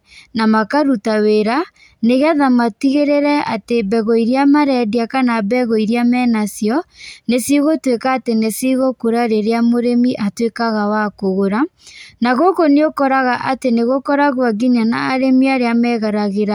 na makaruta wĩra, nĩgetha matigĩrĩre atĩ mbegũ iria marendia kana mbegũ iria menacio, nĩ cigũtuĩka atĩ nĩ cigũkũra rĩrĩa mũrĩmi atuĩkaga wa kũgũra, na gũkũ nĩ ũkoraga atĩ nĩ gũkoragwo nginya na arĩmi arĩa megeragĩra